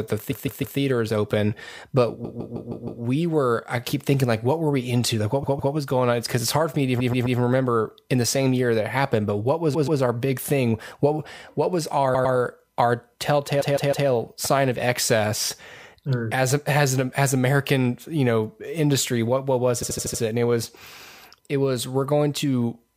that the theater is open but we were i keep thinking like what were we into like what was going on because it's, hard for me to even remember in the same year that happened but what was our big thing what what was our our telltale sign of excess mm. as as an as american you know industry what what was it and it was it was we're going to